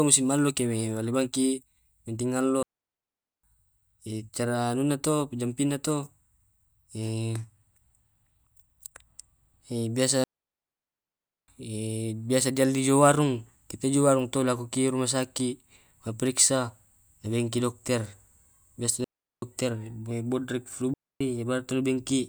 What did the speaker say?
masim alloki tu mallumaiki penting allo Cara anunna to pajampinna to biasa biasa di alli jo warung. Kete jo warung to eloki ro rumah sakit, mapriksa na beangki dokter. Biasa dokter Bodrek flu pale bilangki